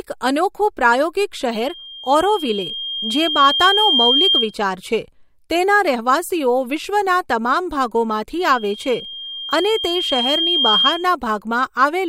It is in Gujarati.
અનોખું પ્રાયોગિક શહેર ઓરોવિલે, જે માતાનો મૌલિક વિચાર છે, તેના રહેવાસીઓ વિશ્વના તમામ ભાગોમાંથી આવે છે, અને તે શહેરની બહારના ભાગમાં આવેલું